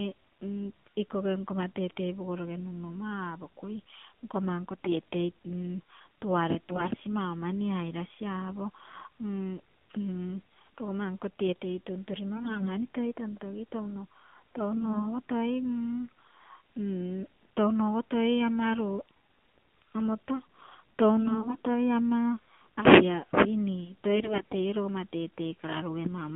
ikoge nkomma tetei pogoroge nunnumo aapokui nkomma nko tetei tuare, tuasi mau mani oirasi aapo logomma nko tetei tunturimo mau mani toi tontogi touno touno toi, touno toi ama apiapimi, toi lopa teio logomma tetei kararuge mau